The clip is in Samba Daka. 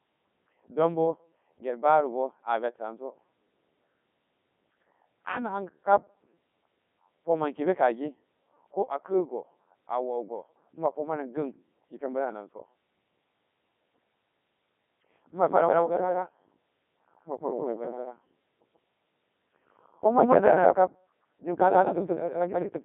donbo get baanbo a vesh snago annagangapat pokman kebee kagi ko a kwego a wogo ma pokmanan geng e penbudan naganso maa veran wugan vera ma purum wugan vera polman kerangakaf dim karan sutangi tem